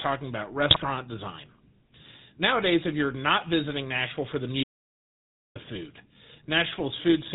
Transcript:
talking about restaurant design. Nowadays, if you're not visiting Nashville for the music, food. Nashville's food